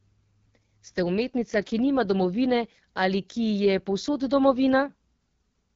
Ste umetnica, ki nima domovine ali ki ji je povsod domovina?